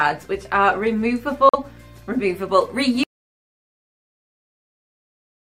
Pads, which are removable, removable, reusable we